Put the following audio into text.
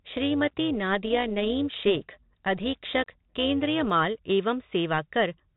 श्रीमती नादिया नईम शेख़, अधीक्षक, केंद्रीय माल एवं सेवा कर,